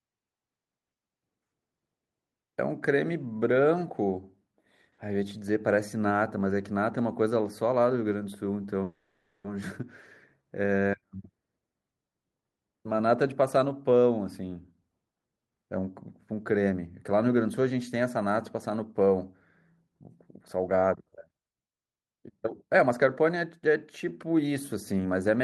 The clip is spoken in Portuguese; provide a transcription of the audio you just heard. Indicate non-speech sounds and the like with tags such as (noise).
É um creme branco. Aí eu ia te dizer, parece nata, mas é que nata é uma coisa só lá do Rio Grande do Sul, então (laughs) uma nata é de passar no pão, assim. É um, um creme. Porque lá no Rio Grande do Sul a gente tem essa nata de passar no pão, salgado. Então, é, o mascarpone é, é tipo isso, assim, mas é